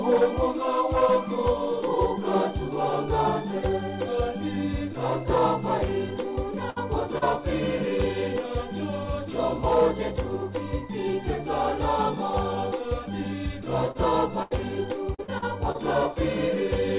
oh, oh, oh, oh.